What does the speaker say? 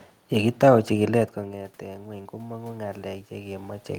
Ye kitau chig'ilet kong'ete ng'weny komang'u ng'alek che kimache kenai